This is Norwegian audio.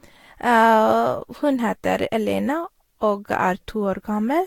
Hun heter Elena og er to år gammel.